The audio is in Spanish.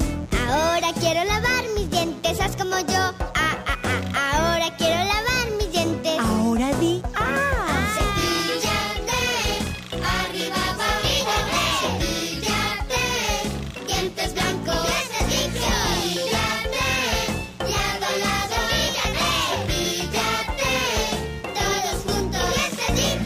Ahora quiero lavar